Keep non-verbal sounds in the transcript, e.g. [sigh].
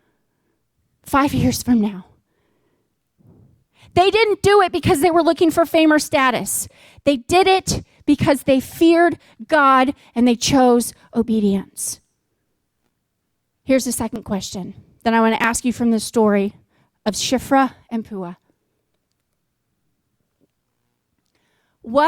five [laughs] years from now. They didn't do it because they were looking for fame or status. They did it because they feared God and they chose obedience. Here's the second question that I want to ask you from the story of Shifra and Pua.